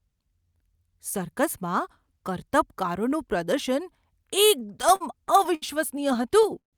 સર્કસમાં કરતબકારોનું પ્રદર્શન એકદમ અવિશ્વસનીય હતું!